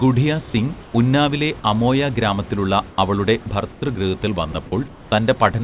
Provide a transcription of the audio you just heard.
"ഗുഡിയ സിംഗ് ഉന്നാവിലെ അമോയ ഗ്രാമത്തിലുള്ള അവളുടെ ഭര്‍തൃഗൃഹത്തില്‍ വന്നപ്പോള്‍ തന്റെ